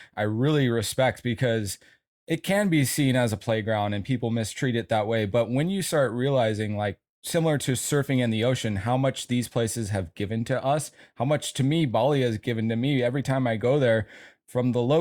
i really respect because it can be seen as a playground and people mistreat it that way but when you start realizing like similar to surfing in the ocean, how much these places have given to us, how much to me Bali has given to me every time I go there, from the